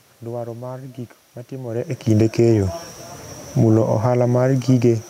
Dwaro mar gik matimore e kinde keyo, mulo ohala mar gige